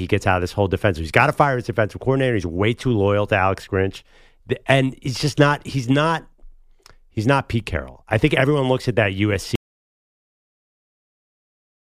he gets out of this whole defensive. He's got to fire his defensive coordinator. He's way too loyal to Alex Grinch, and it's just not. He's not. He's not Pete Carroll. I think everyone looks at that USC